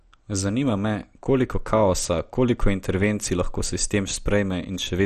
Zanima me, koliko kaosa, koliko intervencij lahko sistem sprejme in še